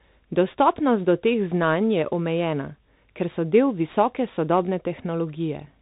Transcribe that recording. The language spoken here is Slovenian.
Dostopnost do teh znanj je omejena, ker so del visoke sodobne tehnologije.